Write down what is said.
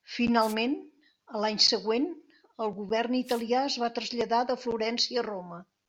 Finalment, a l'any següent el govern italià es va traslladar de Florència a Roma.